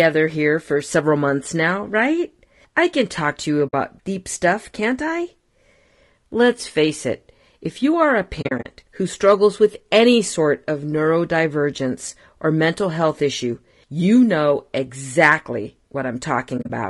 together here for several months now, right? I can talk to you about deep stuff, can't I? Let's face it, if you are a parent who struggles with any sort of neurodivergence or mental health issue, you know exactly what I'm talking about.